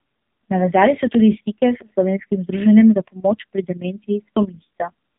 Navezali so tudi stike s slovenskim združenjem za pomoč pri demenci Spominčica.